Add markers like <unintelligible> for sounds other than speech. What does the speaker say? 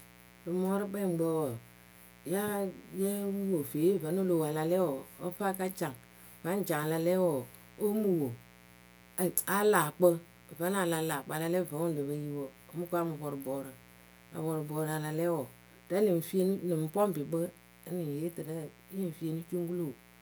Rɨ mɔɔrʊkpɛŋkpǝ wɔɔ, yáa yée wo fiiye vǝ́nɨ lo wo a la lɛ wɔɔ ǝ fɨ a ka caŋ vaŋ caŋ a la lɛ wɔɔ óo mɨ wo Ayɨ áa laa kpɨ vǝ́nɨ a la laa kpɨ a la lɛvǝ́ wɨ le peyi wɔɔ óo mɨ ko a mɨ pɔrʊ bɔɔrǝ. A la pɔrʊ bɔɔrǝ a la lɛ wɔɔ rɛ lɨŋ fienɨ lɨŋ pɔŋpɩ kpɨ rɛ nɨŋ yee tɨrɛ yɨŋ fieni cuŋkuluu., <unintelligible>